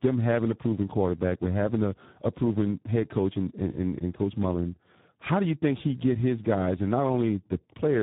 them having a proven quarterback, with having a, a proven head coach and, and, and Coach Mullen, how do you think he get his guys and not only the players,